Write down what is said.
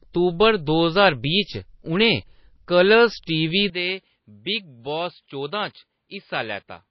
अक्तूबर दो ज्हार बीह् च, उʼनें कलर्स टी.वी. दे बिग बॉस-चौदां च हिस्सा लैता।